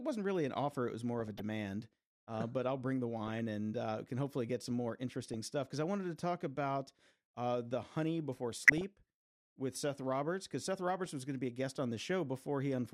wasn't really an offer, it was more of a demand. Uh, but I'll bring the wine and uh, can hopefully get some more interesting stuff because I wanted to talk about uh, The Honey Before Sleep with Seth Roberts, because Seth Roberts was going to be a guest on the show before he